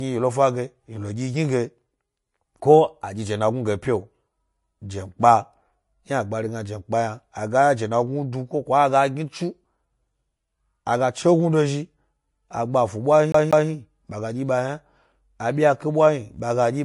yi lo fa ge yi lo ɗyi gni ge ko aɗyi jena gnu ge e pi’o jekpa, yna agbari gna jekpa yna a jenagnu da ko kwa aga egmi tsu, aga chegnudo zhi agbafu ɓwa, ɓa gaɗyi ɓa yna, abyake ɓwa hni, ɓa gaɗyi